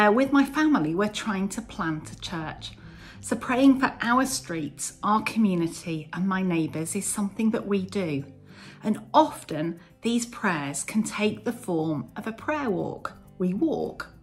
with my family, we're trying to plant a church. So, praying for our streets, our community, and my neighbours is something that we do. And often these prayers can take the form of a prayer walk. We walk